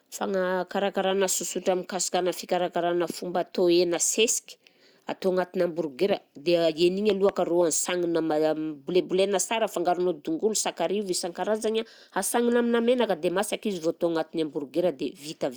Fagna- karakarana sosotra mikasikanà fikarakarana fomba atao hena sesika, atao agnatina hamburger a, dia hena igny alohaka rô ansagnina maia- bolebolena sara, afangaronao dongolo, sakarivo, isan-karazagny a, ansagnina aminà menaka dia masaka izy vao atao agnatin'ny hamburger dia vita avy